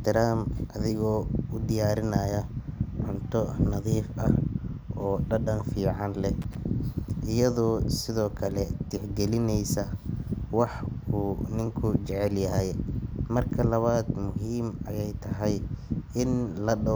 ixtiraam adego u diyarineysoh cubto natheef aah oo dadan fican leeh, eyado sethokali dardarkalineysoh wax oo Ninka jaceelyahay marka lawat muhim ayatahay in la